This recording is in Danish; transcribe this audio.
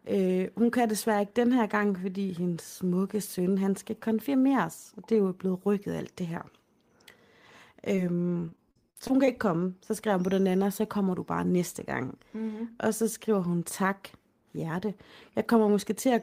øh, hun kan desværre ikke den her gang, fordi hendes smukke søn, han skal konfirmeres. Og det er jo blevet rykket alt det her. Øhm, så hun kan ikke komme. Så skriver hun på den anden, så kommer du bare næste gang. Mm-hmm. Og så skriver hun, tak, hjerte. Jeg kommer måske til at